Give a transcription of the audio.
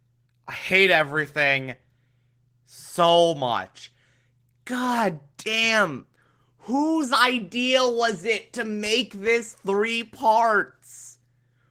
I hate everything so much. God damn. Whose idea was it to make this three parts?